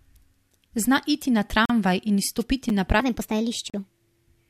Zna iti na tramvaj in izstopiti na pravem postajališču.